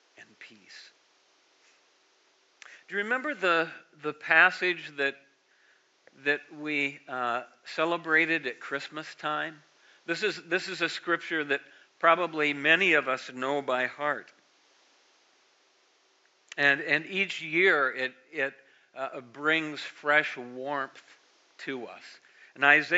and peace. Do you remember the, the passage that, that we uh, celebrated at Christmas time? This is, this is a scripture that probably many of us know by heart. And, and each year it, it uh, uh, brings fresh warmth to us. In Isaiah